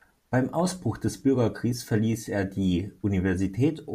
Beim Ausbruch des Bürgerkrieges verließ er die Universität, um